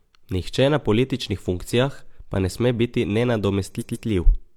Nihče na političnih funkcijah pa ne sme biti nenadomestljiv.